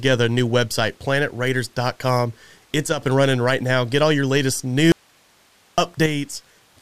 together a new website, planetraiders.com. It's up and running right now. Get all your latest news, updates,